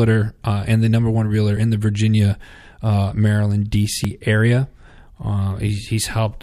realtor uh, and the number one realtor in the Virginia, Maryland, D.C. area. Uh, he's, he's helped